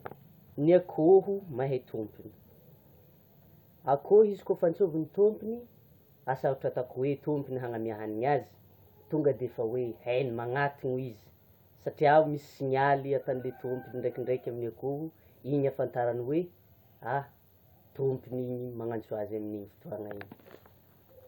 Ny akôho mahay tompony, akôho izy koa fa ansovan'ny tompony asa ohatra ataoko hoe tompony hanamia hanina azy, tonga defa hoe hainy magnatona izy satria misy signaly ataon'le tompony ndrekindreky amin'ny akoho dia iny ahafantarany hoe: ah tompony magnantso azy amin'iny, karan'izay.